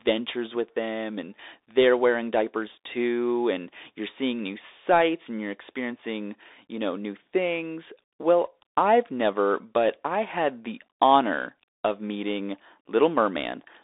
adventures with them and they're wearing diapers too and you're seeing new sights and you're experiencing you know new things well I've never, but I had the honor of meeting Little Merman.